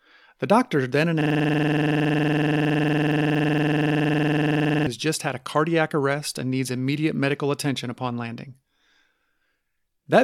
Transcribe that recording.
The doctor then has just had a cardiac arrest and needs immediate medical attention upon landing. That